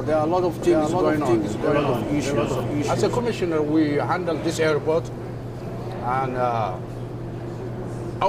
There are a lot of things going on, there are a lot of issues. As a commissioner, we handle this airport, and uh,